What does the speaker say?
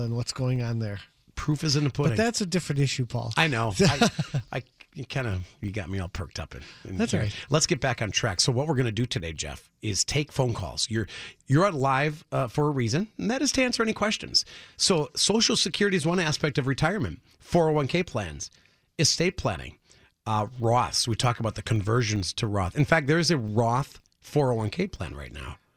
and what's going on there? proof is in the pudding. But that's a different issue, Paul. I know. I, I kind of you got me all perked up. And, that's right. right. Let's get back on track. So what we're going to do today, Jeff, is take phone calls. You're you're on live uh, for a reason, and that is to answer any questions. So Social Security is one aspect of retirement. 401k plans, estate planning, uh, Roths. We talk about the conversions to Roth. In fact, there is a Roth 401k plan right now.